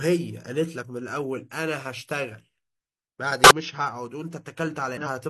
هي قالت لك من الأول أنا هشتغل بعد ومش هقعد وانت اتكلت على